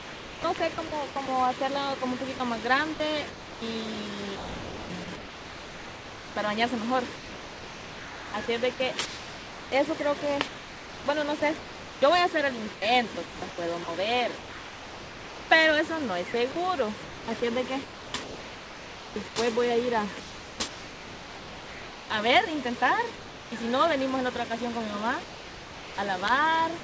No sé cómo, cómo hacerla como un poquito más grande y para bañarse mejor. Así es de que eso creo que, bueno, no sé, yo voy a hacer el intento si las puedo mover, pero eso no es seguro. Así es de que después voy a ir a, a ver, intentar, y si no, venimos en otra ocasión con mi mamá a lavar